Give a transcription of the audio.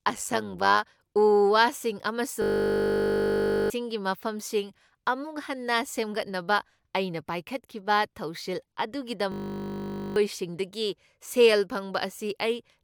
ꯑꯁꯪꯕ ꯎ ꯋꯥꯁꯤꯡ ꯑꯃꯁꯨꯡ ꯏꯁꯤꯡꯒꯤ ꯃꯐꯝꯁꯤꯡ ꯑꯃꯨꯛ ꯍꯟꯅ ꯁꯦꯝꯒꯠꯅꯕ ꯑꯩꯅ ꯄꯥꯏꯈꯠꯈꯤꯕ ꯊꯧꯁꯤꯜ ꯑꯗꯨꯒꯤꯗꯃꯛ ꯃꯤꯑꯣꯏꯁꯤꯡꯗꯒꯤ ꯁꯦꯜ ꯐꯪꯕ ꯑꯁꯤ ꯑꯩ